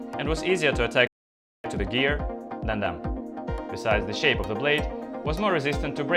and was easier to attack to the gear than them. Besides, the shape of the blade was more resistant to